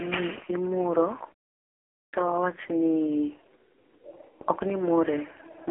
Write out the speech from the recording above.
ni imuro kata wawachni oknimure